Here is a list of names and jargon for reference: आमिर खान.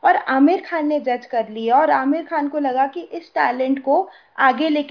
और आमिर खान ने जज कर लिया और आमिर खान को लगा कि इस टैलेंट को आगे लेके